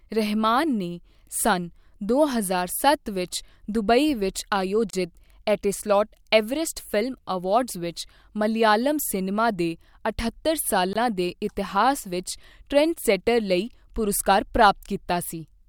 ਰਹਿਮਾਨ ਨੇ ਸੰਨ ਦੋ ਹਜ਼ਾਰ ਸੱਤ ਵਿੱਚ ਦੁਬਈ ਵਿੱਚ ਆਯੋਜਿਤ ਐਟੀਸਲਾਟ ਐਵਰੈਸਟ ਫ਼ਿਲਮ ਐਵਾਰਡਜ਼ ਵਿੱਚ ਮਲਿਆਲਮ ਸਿਨੇਮਾ ਦੇ ਅਠੱਤਰ ਸਾਲਾਂ ਦੇ ਇਤਿਹਾਸ ਵਿੱਚ 'ਟ੍ਰੈਂਡਸੈਟਰ' ਲਈ ਪੁਰਸਕਾਰ ਪ੍ਰਾਪਤ ਕੀਤਾ ਸੀ।